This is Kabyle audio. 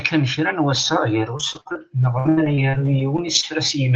kan kra n wassaɣ gar usuqel neɣ mara yaru yiwen isefra s